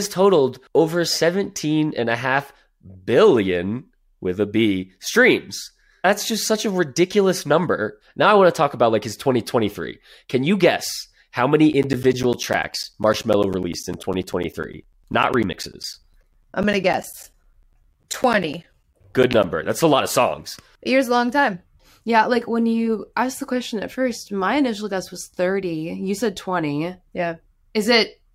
totaled over 17 and a half billion with a B streams. That's just such a ridiculous number. Now I want to talk about like his 2023. Can you guess how many individual tracks Marshmello released in 2023? Not remixes. I'm going to guess 20. Good number. That's a lot of songs. A year's a long time. Yeah, like when you asked the question at first, my initial guess was 30. You said 20. Yeah. Is it